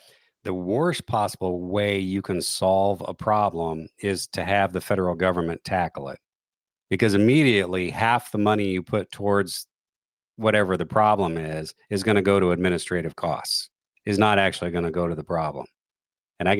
The worst possible way you can solve a problem is to have the federal government tackle it because immediately half the money you put towards whatever the problem is is going to go to administrative costs, is not actually going to go to the problem. And I